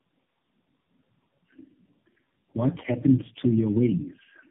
What happened to your wings?